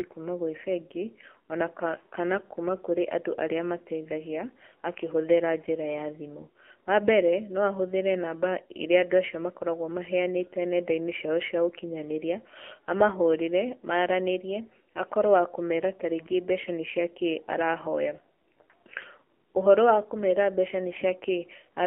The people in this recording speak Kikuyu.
kuuma kwĩ bengi ona kana kuuma kwĩ andũ arĩa mateithagia akĩhũthĩra njĩra ya thimũ, wambere noahũthĩre namba iria andũ acio akoragwo maheanĩte nendaine ciao cia ũkinyanĩria amahũrĩre, maranĩrie akorwo wakũmera mbeca nĩciakĩ arahoya, ũhoro wakũmera mbeca nĩciakĩ